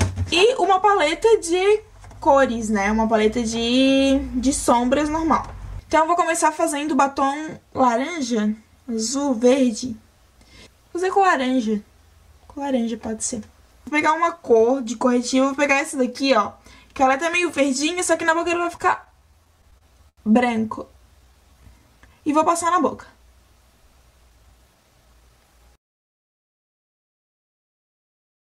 E uma paleta de cores, né? Uma paleta de, de sombras normal. Então eu vou começar fazendo batom laranja, azul, verde. Vou fazer com laranja. Com laranja pode ser. Vou pegar uma cor de corretivo, vou pegar essa daqui, ó. Que ela é até meio verdinha, só que na boca ela vai ficar branco. E vou passar na boca.